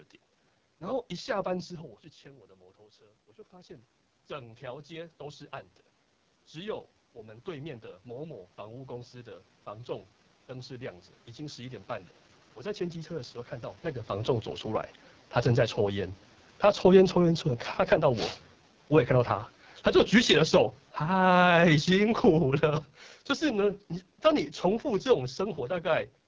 点，然后一下班之后我去牵我的摩托车，我就发现整条街都是暗的，只有。我们对面的某某房屋公司的房仲灯是亮着，已经十一点半了。我在牵机车的时候看到那个房仲走出来，他正在抽烟。他抽烟抽烟抽来，他看到我，我也看到他，他就举起了手，太辛苦了。就是呢，你当你重复这种生活大概